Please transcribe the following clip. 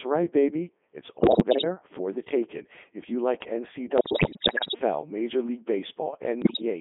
right, baby. It's all there for the taking. If you like NCAA, NFL, Major League Baseball, NBA,